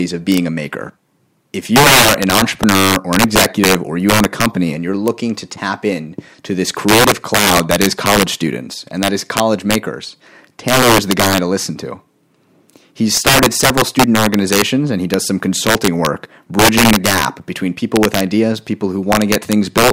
of being a maker. If you are an entrepreneur or an executive or you own a company and you're looking to tap in to this creative cloud that is college students and that is college makers, Taylor is the guy to listen to. He's started several student organizations and he does some consulting work, bridging the gap between people with ideas, people who want to get things built,